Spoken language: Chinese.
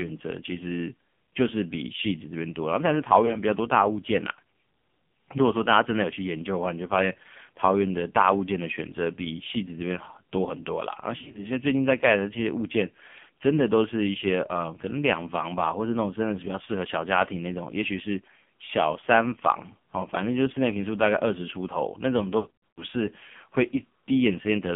选择，其实。就是比戏子这边多，然后再是桃比较多大物件呐。如果说大家真的有去研究的话，你就发现桃园的大物件的选择比戏子这边多很多啦。然后戏子现在最近在盖的这些物件，真的都是一些呃，可能两房吧，或是那种真的是比较适合小家庭那种，也许是。小三房哦，反正就室内平数大概二十出头那种，都不是会一第一眼之间得